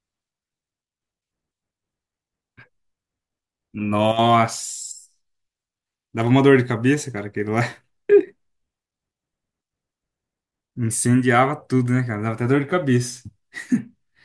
Nossa. Dava uma dor de cabeça, cara, aquele lá. Incendiava tudo, né, cara? Dava até dor de cabeça.